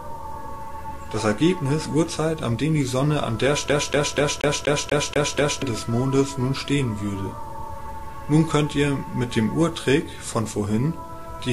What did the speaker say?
Das Ergebnis Uhrzeit, an dem die Sonne an der Stelle des Mondes nun stehen würde. Nun könnt ihr mit dem Uhrträg von vorhin die